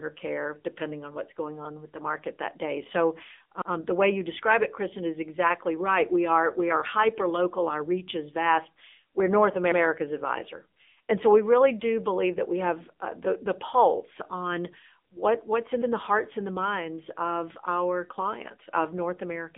care, depending on what's going on with the market that day. So, um, the way you describe it, Kristen, is exactly right. We are we are hyper local. Our reach is vast. We're North America's advisor. And so we really do believe that we have uh, the, the pulse on what, what's in the hearts and the minds of our clients, of North American